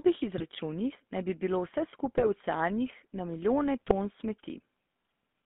grobih izračunih naj bi bilo vse skupaj v oceanih na milijone ton smeti.